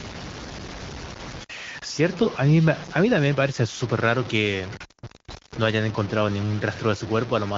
¿Cierto? A mí, me- a mí también me parece súper raro que no hayan encontrado ningún rastro de su cuerpo, a lo más